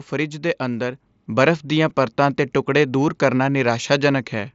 Fridge ਦੇ ਅੰਦਰ ਬਰਫ਼ ਦੀਆਂ ਪਰਤਾਂ 'ਤੇ ਟੁਕੜੇ ਦੂਰ ਕਰਨਾ ਨਿਰਾਸ਼ਾਜਨਕ ਹੈ।